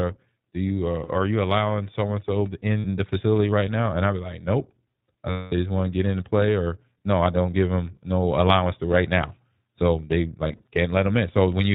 uh, do you uh, are you allowing so and so in the facility right now? And i would be like, nope. I just want to get in and play, or no, I don't give them no allowance to right now. So they like can't let them in. So when you